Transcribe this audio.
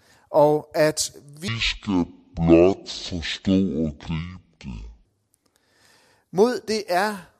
og at vi skal blot forstå og gribe det. Mod det er